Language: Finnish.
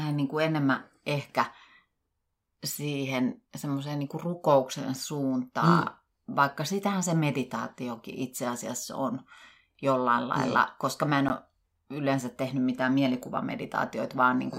lähden niin kuin enemmän ehkä siihen semmoiseen niin rukouksen suuntaan, mm. vaikka sitähän se meditaatiokin itse asiassa on jollain niin. lailla, mm. koska mä en ole yleensä tehnyt mitään mielikuvameditaatioita, vaan niin kuin